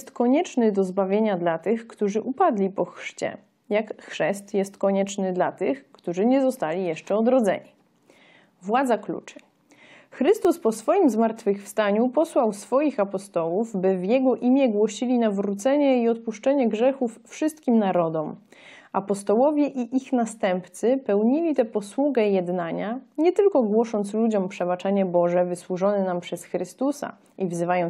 konieczny do zbawienia dla tych, którzy upadli po chrzcie, jak chrzest jest konieczny dla tych, którzy nie zostali jeszcze odrodzeni. Władza kluczy. Chrystus po swoim zmartwychwstaniu posłał swoich apostołów, by w Jego imię głosili nawrócenie i odpuszczenie grzechów wszystkim narodom. Apostołowie i ich następcy pełnili tę posługę jednania, nie tylko głosząc ludziom przebaczenie Boże wysłużone nam przez Chrystusa i wzywając